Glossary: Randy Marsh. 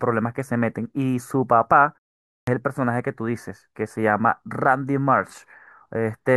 problemas que se meten. Y su papá es el personaje que tú dices, que se llama Randy Marsh, este